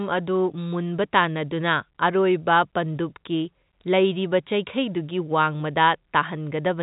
ꯑꯗꯨ ꯃꯨꯟꯕ ꯇꯥꯟꯅꯗꯨꯅ ꯑꯔꯣꯏꯕ ꯄꯟꯗꯨꯞꯀꯤ ꯂꯩꯔꯤꯕ ꯆꯩꯈꯩꯗꯨꯒꯤ ꯋꯥꯡꯃꯗ ꯇꯥꯍꯟꯒꯗꯕꯅꯤ꯫